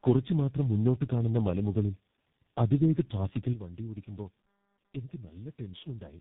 കുറച്ച് മാത്രം മുന്നോട്ട് കാണുന്ന മലമുകളിൽ അതിവേഗ ട്രാഫിക്കിൽ വണ്ടിയോടിക്കുമ്പോ എനിക്ക് നല്ല ടെൻഷനുണ്ടായി.